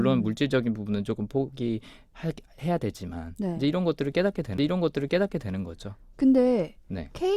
물론 음. 물질적인 부분은 조금 포기해야 되지만 네. 이제 이런 것들을 깨닫게 되는 거죠. 근데 네.